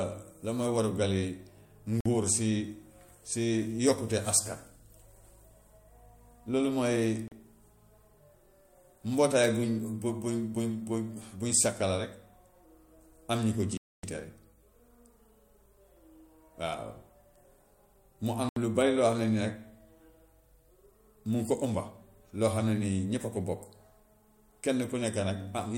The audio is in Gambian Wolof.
lan moo waral ba nguur si si yokkute askan, loolu mooy mbootaay buñ bu buñ buñ buñ buñ sàkka la rek am ñu ko jiite rek. Waaw, mu am lu bëri loo xam ne ne mu ngi ko ëmba loo xam ne ni ñëpp a ko bokk kenn ku nekk nag am